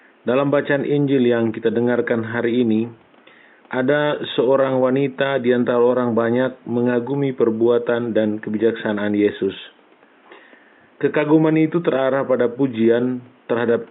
dalam bacaan Injil yang kita dengarkan hari ini, ada seorang wanita di antara orang banyak mengagumi perbuatan dan kebijaksanaan Yesus. Kekaguman itu terarah pada pujian terhadap